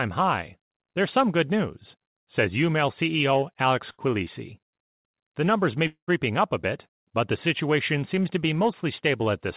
high, there's some good news, says YouMail CEO Alex Quilici. The numbers may creeping up a bit, but the situation seems to be mostly stable at this